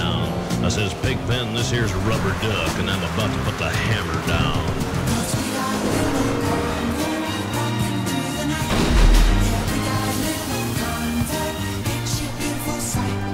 Town. I says, Pigpen, this here's a rubber duck, and I'm about to put the hammer down.